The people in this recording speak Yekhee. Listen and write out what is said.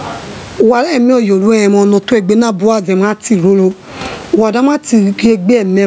ukheremi oya oruemoh nor tuegbe na bura zematiroro ukhada matigiebie meh